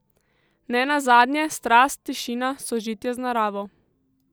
Ne nazadnje, strast, tišina, sožitje z naravo.